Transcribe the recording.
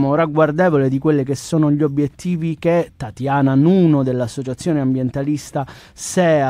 ragguardevole di quelli che sono gli obiettivi che Tatiana Nuno dell'associazione ambientalista SEAS